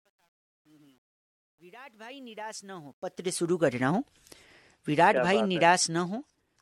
बस आप हम्म, हम्म। विराट भाई निराश न हो पत्र शुरू कर रहा हूँ विराट भाई निराश न हो